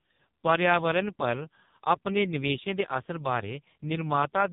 पर्यावरण पर अपने निवेश दे असर बारै निर्माता